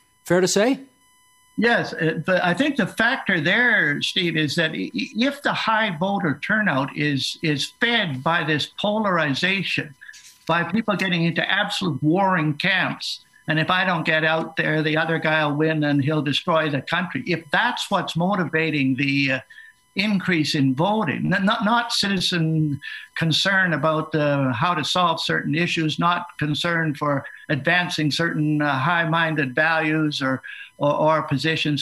Fair to say? Yes, uh, but I think the factor there, Steve, is that if the high voter turnout is is fed by this polarization, by people getting into absolute warring camps, and if I don't get out there, the other guy will win and he'll destroy the country. If that's what's motivating the uh, increase in voting, not, not citizen concern about uh, how to solve certain issues, not concern for advancing certain uh, high minded values or, or, or positions,